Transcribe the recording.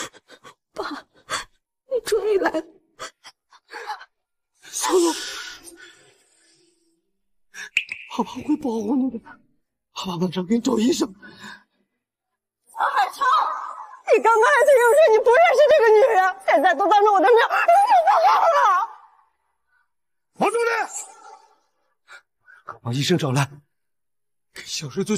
爸，你终于来了。小茹，爸爸会保护你的，爸爸马上给你找医生。王海超，你刚刚还在我说你不认识这个女人，现在都当着我的面认错话了。王助理，我医生找来，给小茹做